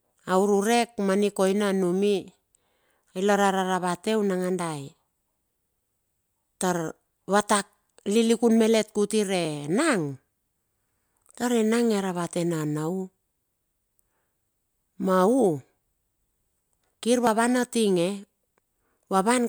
a ururek ma nikoina numi, ilar a raravate u nangadai, tar va ta lilikun malet kuti re enang tar enang iravate nana u. Ma u. kir va wan a tinge, va wan